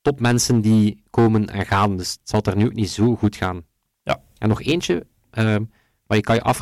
topmensen die komen en gaan. Dus het zal daar nu ook niet zo goed gaan. Ja. En nog eentje, uh, ehm, maar je kan je